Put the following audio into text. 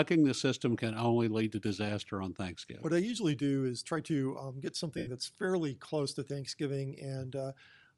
bucking the system can only lead to disaster on Thanksgiving. What I usually do is try to um, get something that's fairly close to Thanksgiving, and uh,